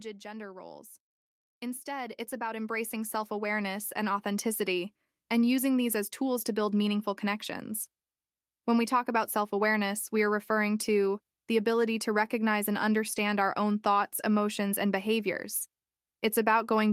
gender roles. Instead, it's about embracing self awareness and authenticity and using these as tools to build meaningful connections. When we talk about self awareness, we are referring to the ability to recognize and understand our own thoughts, emotions, and behaviors. It's about going